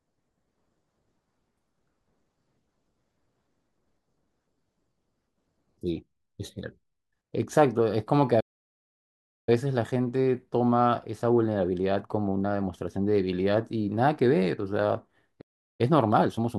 sí, es cierto. Exacto, es como que a veces la gente toma esa vulnerabilidad como una demostración de debilidad y nada que ver, o sea, es normal, somos